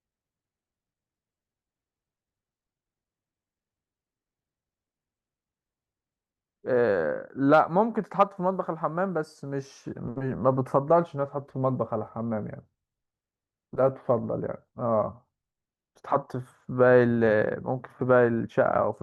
إيه لا ممكن تتحط في المطبخ الحمام بس مش مش- ما بتفضلش انها تتحط في المطبخ على الحمام يعني لا تفضل يعني اه تتحط في باقي ال- ممكن في باقي الشقة او في